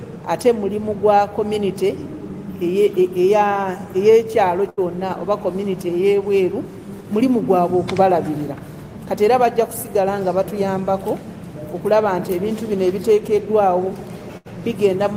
ate mulimu gwa community e, eyekyalo kyonna oba community eyebweru mulimu gwabwe okubalabirira kati era bajja kusigala nga batuyambako okulaba nti ebintu bino ebiteekeddwawo bigenda